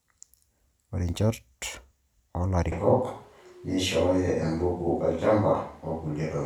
Ore injot oo larikok neishooyo empeku olchamba okulie